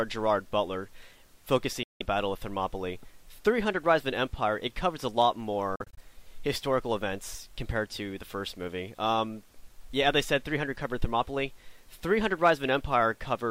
Gerard Butler focusing Battle of Thermopylae. 300 Rise of an Empire, it covers a lot more historical events compared to the first movie. Um, yeah, they said 300 covered Thermopylae. 300 Rise of an Empire covers.